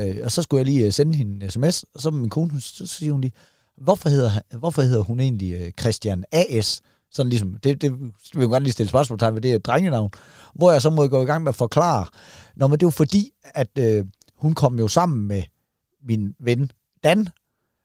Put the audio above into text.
øh, og så skulle jeg lige øh, sende hende en sms, og så min kone, hun, så siger hun lige, hvorfor hedder, hvorfor hedder hun egentlig øh, Christian A.S.? Sådan ligesom, det, det vil jeg godt lige stille spørgsmål ved, det er et drengenavn, hvor jeg så må gå i gang med at forklare, når men det var fordi, at øh, hun kom jo sammen med min ven Dan,